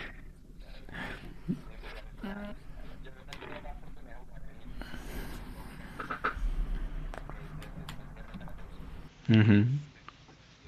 Ujú.